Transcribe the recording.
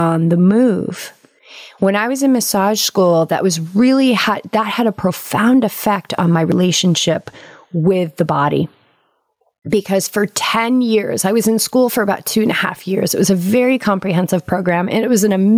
on the move. When I was in massage school, that was really had that had a profound effect on my relationship with the body. Because for 10 years, I was in school for about two and a half years. It was a very comprehensive program, and it was an